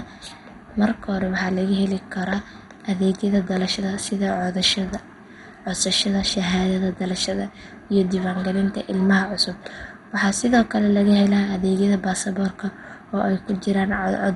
heli karaa adeegyada dhalashada sida codsashada shahaadada dhalashada iyo diiwaangelinta ilmaha cusub. Waxaa sidoo kale laga helaa adeegyada baasaboorka oo ay ku jiraan